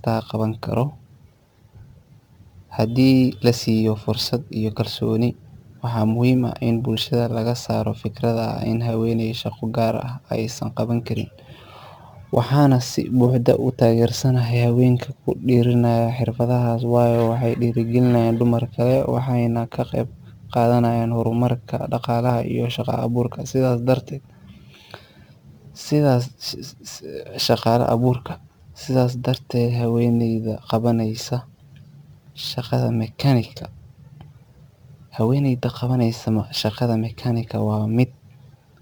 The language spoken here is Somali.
qabani karo hadi lasiyo fursad iyo kalsoni, waxa muhim ah ini bulshada lagasaro figradaha ini habeney shaqo gar ah ay san qabani karin waxa nah si buxda utagersanahay hawenka kudiranayah xirfadaha wayo waxay dirigalinayan dumarkale waxay nah kaqebqadanayan hormarka daqalaha iyoh shaqa aburka sidha dartet habeneyda qabaneyso shaqada mekanigta wa mid